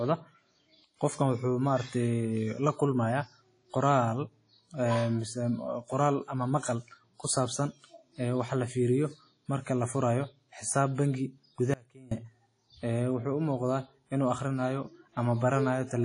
qofka wuxu maaragtey lakulmaya qoraal ee mise maqal kusaabsan walfiriyo marka lafuraayo xisaab bangi gudhaha ee wuxu umuqda inuu aqrinayo ama baranaayo